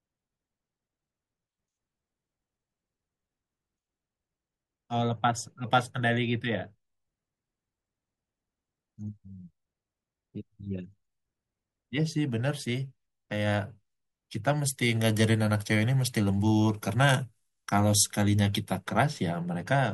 Oh, lepas lepas kendali gitu ya. Hmm. Iya. Iya sih bener sih. Kayak kita mesti ngajarin anak cewek ini mesti lembur karena kalau sekalinya kita keras ya mereka